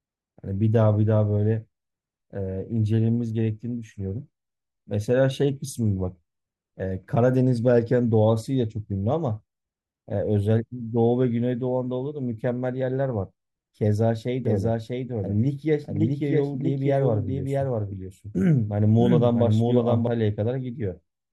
Hani bir daha bir daha böyle e, incelememiz gerektiğini düşünüyorum. Mesela şey kısmı bak. E, Karadeniz belki hani doğasıyla çok ünlü ama e, özellikle Doğu ve Güneydoğu Anadolu'da mükemmel yerler var. Keza şey de öyle. Yani Likya, Likya yolu diye bir yer var biliyorsun. Hani Muğla'dan başlıyor Antalya'ya kadar gidiyor.